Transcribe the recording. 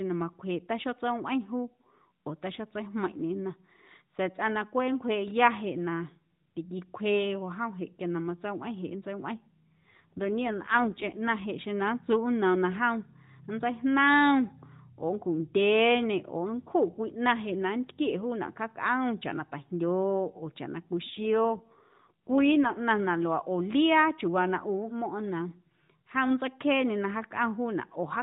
na macwjeeꞌ taxotseiwꞌeⁿ juu oo taxotseijmeiⁿꞌñe nnom sa̱a̱ tsꞌaⁿ na cweꞌ nncwjeeꞌya jeꞌ na tiquicwjeeꞌ joꞌ jom jeꞌ quia na matseiwꞌeⁿ jeꞌ nntseiwꞌeⁿ ndoꞌ niom ntꞌomcheⁿ ꞌnaⁿ jeꞌ xeⁿ na nntsuꞌ nnoom na jom nntseijnom oo nncjuꞌndyeeñe oo nncjuꞌ cwii ꞌnaⁿ jeꞌ na nntquieꞌ juunaꞌ cjaacꞌom chaꞌ na ta̱jndyooꞌ oo chaꞌ na cwii xio cwii nnom ꞌnaⁿ na luaaꞌ oo liaa chiuuwaa na ꞌu nmo̱ⁿꞌ nnoom jom nntseicjeeñe na jaacꞌom juunaꞌ oo